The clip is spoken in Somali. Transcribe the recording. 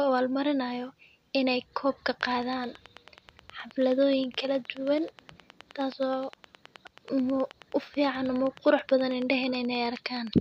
awal marinayo in ay koobka qaadaan xabladooda in kala duwan, taasoo u fiican muu qurux badan en dhahayn inay arkaan.